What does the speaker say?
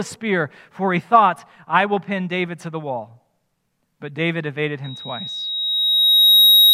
spear, for he thought, I will pin David to the wall. But David evaded him twice.